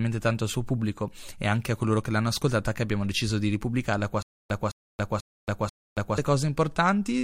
talmente tanto al suo pubblico e anche a coloro che l'hanno ascoltata che abbiamo deciso di ripubblicarla qua cose importanti,